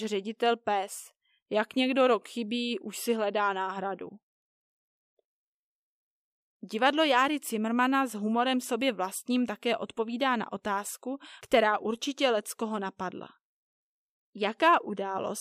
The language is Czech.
ředitel pes. Jak někdo rok chybí, už si hledá náhradu. Divadlo Járy Cimrmana s humorem sobě vlastním také odpovídá na otázku, která určitě leckoho napadla. Jaká událost